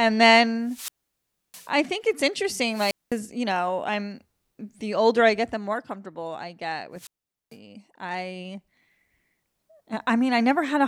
and then I think it's interesting, because you know, I'm the older I get, the more comfortable I get body. I I mean, I never had a